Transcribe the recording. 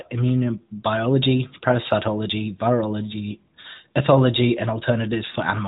Immunobiology, Parasitology, Virology, Ethology and Alternatives for Animal